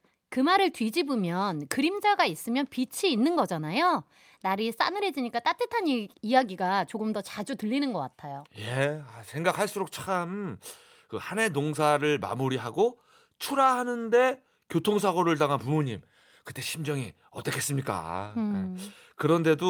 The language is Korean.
그 말을 뒤집으면 그림자가 있으면 빛이 있는 거잖아요. 날이 싸늘해지니까 따뜻한 이, 이야기가 조금 더 자주 들리는 것 같아요. 예, 아, 생각할수록 참 그한해 농사를 마무리하고 출하하는데 교통사고를 당한 부모님 그때 심정이 어떻겠습니까? 예. 음. 그런데도